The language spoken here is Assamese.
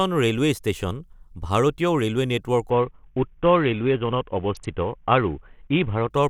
ৰেলৱে ষ্টেচন ভাৰতীয় ৰেলৱে নেটৱৰ্কৰ উত্তৰ ৰেলৱে জ'নত অৱস্থিত আৰু ই ভাৰতৰ